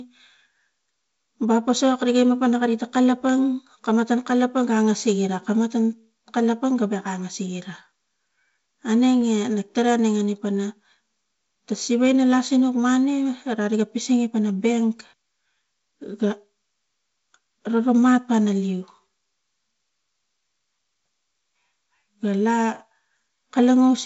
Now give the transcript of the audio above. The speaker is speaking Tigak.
bap posok kari ga nu panani kalapang kam matan kalapang ga angasik ira kam matan kalapang gavek ga angasik ira aunenge na tara ga nangina pana ta siva ina la sinuk mane ariga pisinge pana bank ga roromat pana leu ga la kalapang